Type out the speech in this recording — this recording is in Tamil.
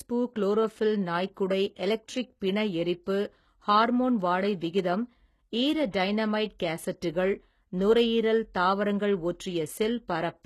க்ளோரோஃபில் நாய்க்குடை எலெக்ட்ரிக் பிண எரிப்பு ஹார்மோன் வாடை விகிதம் ஈரடைனமைட் கேஸட்டுகள் நுரையீரல் தாவரங்கள் ஒற்றிய ஸெல் பரப்பு